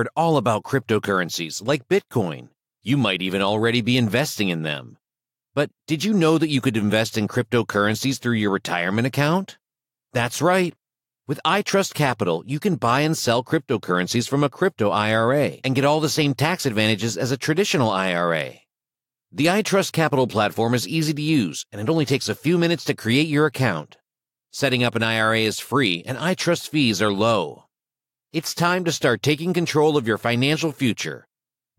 all about cryptocurrencies like Bitcoin. You might even already be investing in them. But did you know that you could invest in cryptocurrencies through your retirement account? That's right. With iTrust Capital, you can buy and sell cryptocurrencies from a crypto IRA and get all the same tax advantages as a traditional IRA. The iTrust Capital platform is easy to use, and it only takes a few minutes to create your account. Setting up an IRA is free, and iTrust fees are low. It's time to start taking control of your financial future